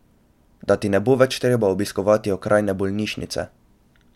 Da ti ne bo več treba obiskovati okrajne bolnišnice.